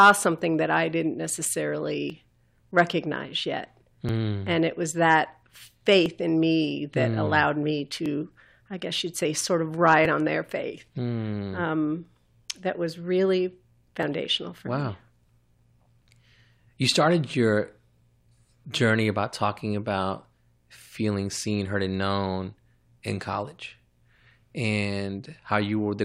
something that I didn't necessarily recognize yet. Mm. And it was that faith in me that mm. allowed me to, I guess you'd say, sort of ride on their faith. Mm. Um, that was really foundational for wow. me. Wow. You started your journey about talking about feeling seen, heard, and known in college and how you were the